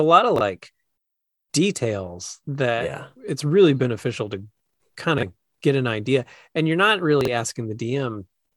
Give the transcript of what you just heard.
lot of like details that yeah. it's really beneficial to kind of get an idea and you're not really asking the dm